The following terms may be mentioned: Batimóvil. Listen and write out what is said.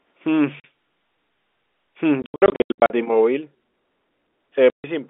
Hmm, hmm, Yo creo que el Batimóvil se ve simple,